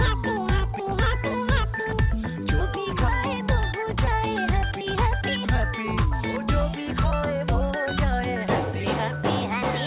happy, happy, happy, जो भी खाए वो जाए happy, happy, happy. जो भी खाए वो जाए happy, happy,